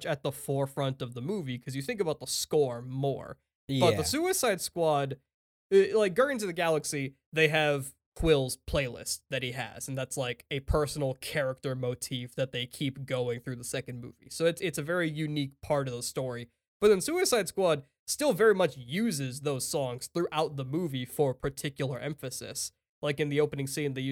at the forefront of the movie because you think about the score more. Yeah. But the Suicide Squad, eh, like Guardians of the Galaxy, they have Quill's playlist that he has, and that's like a personal character motif that they keep going through the second movie. So it's it's a very unique part of the story. But then Suicide Squad still very much uses those songs throughout the movie for particular emphasis. Like in the opening scene, they use